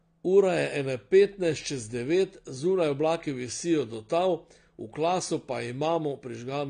Ura je ene petnajst čez devet, zunaj oblaki visijo do tal, v klasu pa imamo prižgano